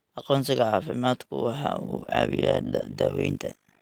Aqoonsiga caafimaadku waxa uu caawiyaa daaweynta.